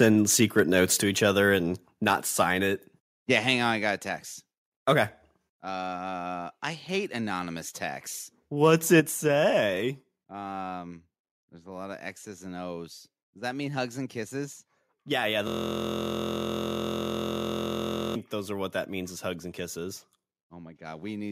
send secret notes to each other and not sign it. Yeah, hang on, I got a text. Okay. Uh, I hate anonymous texts. What's it say? Um, there's a lot of X's and O's. Does that mean hugs and kisses? Yeah, yeah, those think those are what that means is hugs and kisses. Oh my god, we need